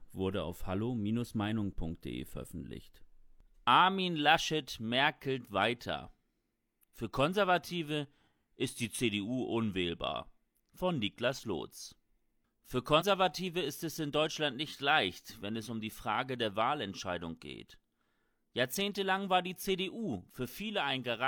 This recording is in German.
wurde auf hallo-meinung.de veröffentlicht. Armin Laschet merkelt weiter. Für Konservative ist die CDU unwählbar. Von Niklas Lotz. Für Konservative ist es in Deutschland nicht leicht, wenn es um die Frage der Wahlentscheidung geht. Jahrzehntelang war die CDU für viele ein Garant